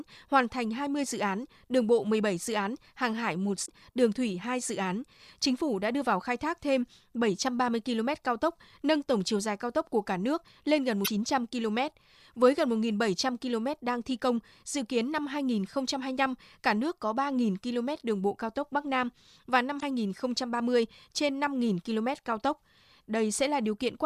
hoàn thành 20 dự án, đường bộ 17 dự án, hàng hải 1 đường thủy 2 dự án. Chính phủ đã đưa vào khai thác thêm 730 km cao tốc, nâng tổng chiều dài cao tốc của cả nước lên gần 1.900 km. Với gần 1.700 km đang thi công, dự kiến năm 2025 cả nước có 3.000 km đường bộ cao tốc Bắc Nam và năm 2030 530 trên 5.000 km cao tốc. Đây sẽ là điều kiện quan